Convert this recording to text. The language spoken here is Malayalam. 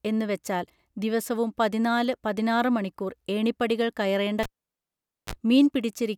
എന്നു വച്ചാൽ ദിവസവും പതിനാല് പതിനാറ് മണിക്കൂർ ഏണിപ്പടികൾ കയറേണ്ട മീൻപിടിച്ചിരിക്കുകയോ